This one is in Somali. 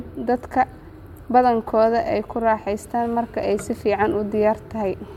dadka badankood ay ku raaxaystaan marka ay si fiican u diyaar tahay.